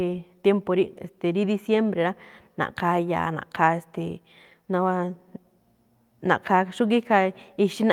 tiempo ríꞌ-rí di diciembre rá, na̱ꞌkha̱a ya̱a̱, na̱ꞌkha̱a e̱ste̱e̱, nawaa, na̱ꞌkha̱a khaa xúgíí ixí